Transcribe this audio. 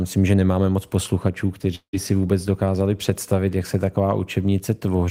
myslím, že nemáme moc posluchačů, kteří si vůbec dokázali představit, jak se taková učebnice